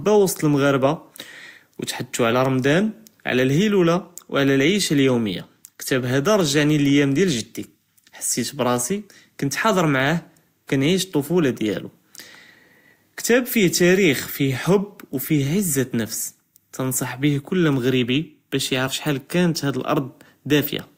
ווסט למגרבה ו תהדרתו עלא רמדאן עלא להילולה ו עלא לעישה ליומיה, לכתאב האדא רזעני ליאם דיאל ג׳די חסית בראסי כנת חאצ׳ר מעאה ו כנעיש לטפולה דיאלו, כתאב פיה תאריח פיה חוב ו פיה עזת נפס תנצח פיה כל מג׳ראבי באש יע׳רף שחל כאנת האד לארד דאפיה.